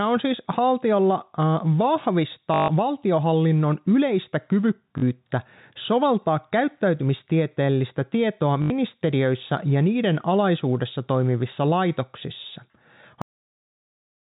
on siis haltiolla äh, vahvistaa valtiohallinnon yleistä kyvykkyyttä soveltaa käyttäytymistieteellistä tietoa ministeriöissä ja niiden alaisuudessa toimivissa laitoksissa.